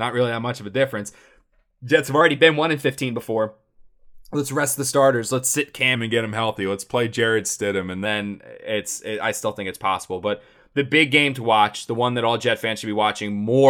Not really that much of a difference. Jets have already been 1 and 15 before. Let's rest the starters. Let's sit Cam and get him healthy. Let's play Jarrett Stidham, and then it's. It, I still think it's possible, but the big game to watch, the one that all Jet fans should be watching more